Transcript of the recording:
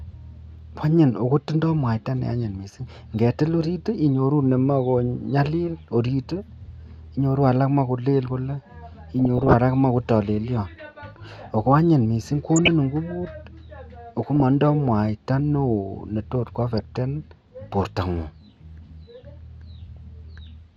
kwanyin akotindoi mwaita neanyin mising angetil orit inyoru nemakonyalil orit inyoru alak komakolel Kole ako anyin mising akokonin ingubut akomaindoi mwaita neon netot kwafecten borta ng'ung.